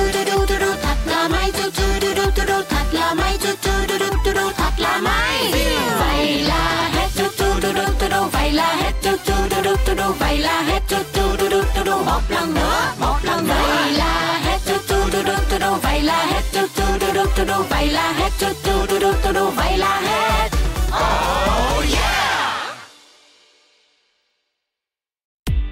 đu đu tu đu thật là may tu tu đu đu tu đu thật là may tu tu đu đu tu đu thật là may vậy là hết tu tu đu đu tu đu vậy là hết tu tu đu đu tu đu vậy là hết tu tu đu đu tu đu một lần nữa một lần nữa vậy là đu tu đu vậy là hết tu tu đu đu tu đu vậy hết tu tu đu đu tu đu vậy hết oh yeah